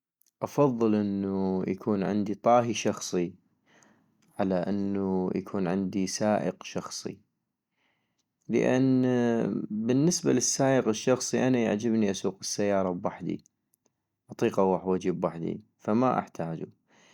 افضل انو يكون عندي طاهي شخصي على انو يكون عندي سائق شخصي - لان بالنسبة للسايق الشخصي أنا يعجبني اسوق السيارة ابحدي اطيق اغوح واجي ابحدي ، فما احتاجو -